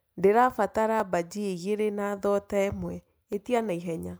ndĩrabatara bhajiaĩgĩrĩ na thotaĩmweĩtĩa naĩhenya